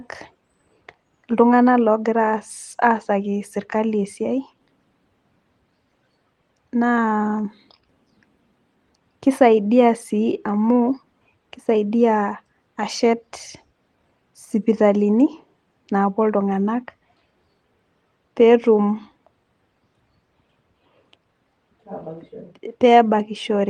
ltungana loogira aasaki sirkali esiai, naa keisaidia sii amuu, keisaidia shet sipitalini naapuo ltunganak peetum pee ebakishore.